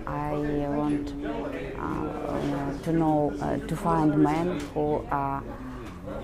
I want uh, to know to find men who um,